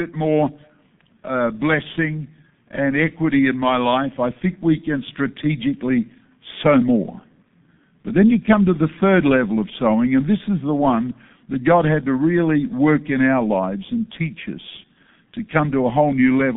bit more uh, blessing and equity in my life. I think we can strategically sow more. But then you come to the third level of sowing, and this is the one that God had to really work in our lives and teach us to come to a whole new level.